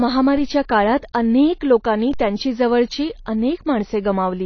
महामारीच्या काळात अनेक लोकांनी त्यांची जवळची अनेक माणसे गमावली.